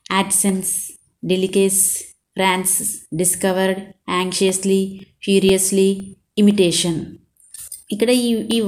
AdSense డెలికేస్ France discovered anxiously furiously imitation ఇక్కడ ఈ ఈ